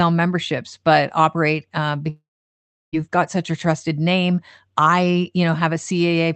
memberships but operate uh, because you've got such a trusted name i you know have a caa